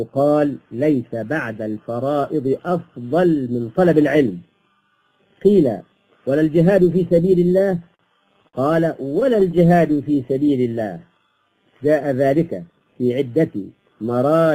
قال ليس بعد الفرائض أفضل من طلب العلم قيل ولا الجهاد في سبيل الله قال ولا الجهاد في سبيل الله جاء ذلك في عدة مراجع